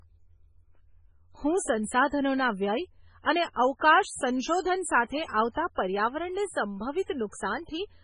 હું સંસાધનોના વ્યય અને અવકાશ સંશોધન સાથે આવતા પર્યાવરણને સંભવિત નુકસાનથી